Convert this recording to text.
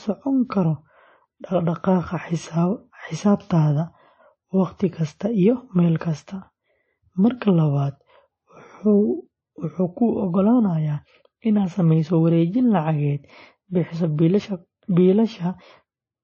socon karo dhaqdhaqaaqa xisaabtaada wakhti kasta iyo meel kasta; marka labaad, wuxuu kuu ogolaanayaa inaad samayso wareejin lacageed, bixiso biilasha